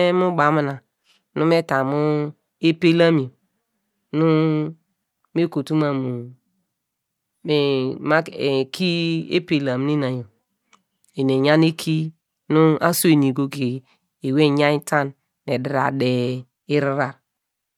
mu banu bana nu me ta mu epelam yor nu me kotu mam mu eki epelam nina yor eni eyan eki nu asu eni goge ewey eyainy ta eda de ivharar,